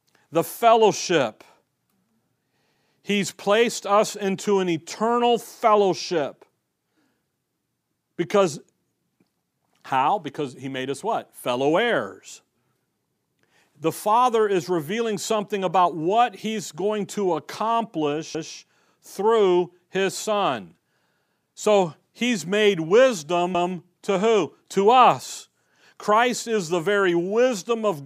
the fellowship. He's placed us into an eternal fellowship. Because, how? Because he made us what? Fellow heirs the Father is revealing something about what he's going to accomplish through his Son. So he's made wisdom to who? To us. Christ is the very wisdom of